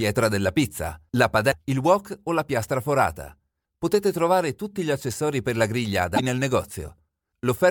pietra della pizza, la padella, il wok o la piastra forata. Potete trovare tutti gli accessori per la griglia nel negozio L'offerta